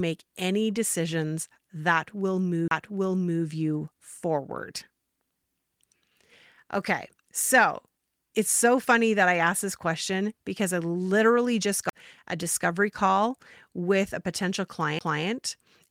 make any decisions that will move you forward? Okay, so it's so funny that I asked this question because I literally just got a discovery call with a potential client